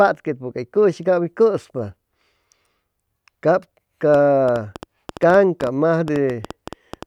cab ca kan